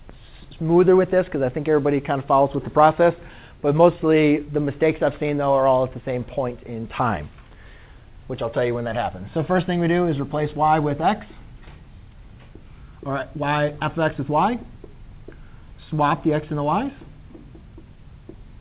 smoother with this because I think everybody kind of follows with the process. But mostly the mistakes I've seen, though, are all at the same point in time, which I'll tell you when that happens. So first thing we do is replace y with x, or y, f of x with y. Swap the x and the y's.